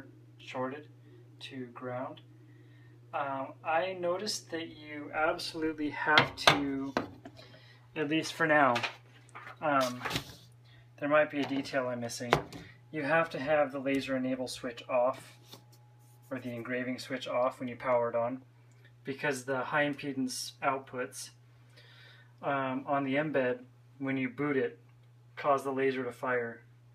shorted to ground. Um, I noticed that you absolutely have to, at least for now, um, there might be a detail I'm missing. You have to have the laser enable switch off, or the engraving switch off when you power it on, because the high impedance outputs um, on the mbed, when you boot it, cause the laser to fire